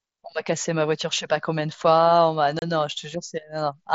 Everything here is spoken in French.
On m'a cassé ma voiture, je sais pas combien de fois. On m'a... Non, non, je te jure, c'est. Non, non. Ah